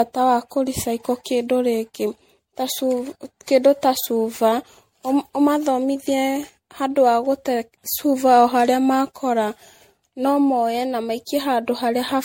bata wa gũ recycle kĩndũ ta gĩkĩ, ta cu kĩndũ ta cuba, ũmathomithie handũ ha gũte cuba o harĩa makora, nomoe na maikie handũ harĩa